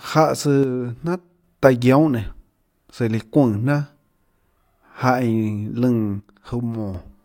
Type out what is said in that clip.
jáhã jnanhà tsøã taã guionhâ nénå tsøã líã çuønè jnanà jáhã eínã lùnã juhå mónå,